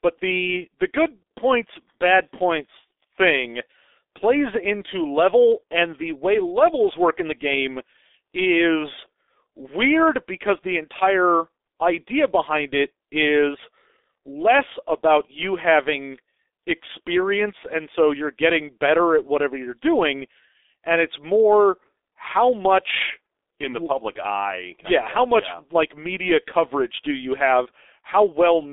but the the good points, bad points thing plays into level, and the way levels work in the game is weird because the entire idea behind it is less about you having experience and so you're getting better at whatever you're doing and it's more how much in the public eye yeah of, how much yeah. like media coverage do you have how well